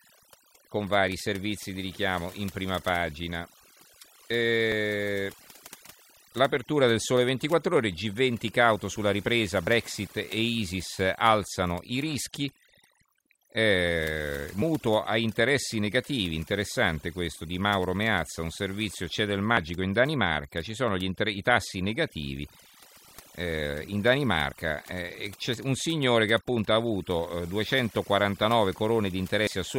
con vari servizi di richiamo in prima pagina. Eh... L'apertura del Sole 24 Ore, G20 cauto sulla ripresa, Brexit e ISIS alzano i rischi. Eh, mutuo a interessi negativi, interessante questo di Mauro Meazza, un servizio c'è del magico in Danimarca, ci sono inter- i tassi negativi eh, in Danimarca, eh, c'è un signore che appunto ha avuto 249 eh, corone di interessi a suo